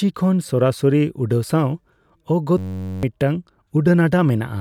ᱠᱷᱚᱱ ᱥᱚᱨᱟᱥᱚᱨᱤ ᱩᱰᱟᱹᱜ ᱥᱟᱣ ᱟᱜᱚᱛᱛᱤ ᱢᱤᱫᱴᱟᱝ ᱩᱰᱟᱹᱱᱟᱰᱟ ᱢᱮᱱᱟᱜᱼᱟ